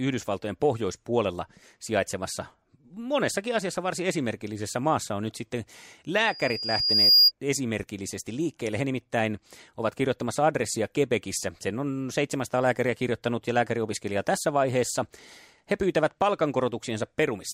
Yhdysvaltojen pohjoispuolella sijaitsevassa monessakin asiassa varsin esimerkillisessä maassa on nyt sitten lääkärit lähteneet esimerkillisesti liikkeelle. He nimittäin ovat kirjoittamassa adressia Quebecissä. Sen on 700 lääkäriä kirjoittanut ja lääkäriopiskelija tässä vaiheessa. He pyytävät palkankorotuksiensa perumista,